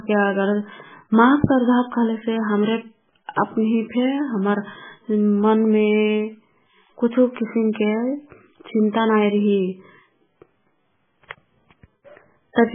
ओह्के अगर माफ कार् दहब कह्लेसे हाम्रे अप्निहीफे, हमर मन् मे कुछु किसिमके चिन्ता नाई रिही।